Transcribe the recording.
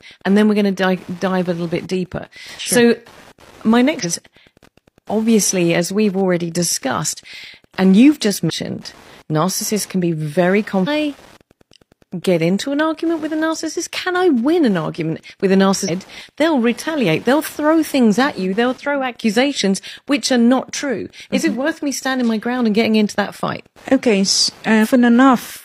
and then we're going to di- dive a little bit deeper. Sure. So, my next is obviously, as we've already discussed, and you've just mentioned, narcissists can be very I get into an argument with a narcissist? Can I win an argument with a narcissist? said, they'll retaliate, they'll throw things at you, they'll throw accusations which are not true. Is mm-hmm. it worth me standing my ground and getting into that fight? Okay, um, often enough,